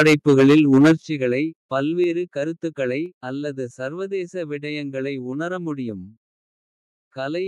படைப்புகளில் உணர்ச்சிகளை. பல்வேறு கருத்துக்களை அல்லது சர்வதேச விடயங்களை. உணர முடியும் கலையின்